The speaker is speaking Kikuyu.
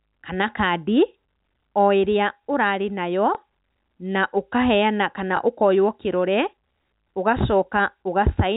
kana kandi o ĩrĩa ũrarĩ nayo, na ũkaheana kana ũkoywo kĩrore, ũgacoka ũga sign